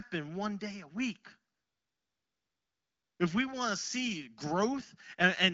happen one day a week. If we want to see growth and, and,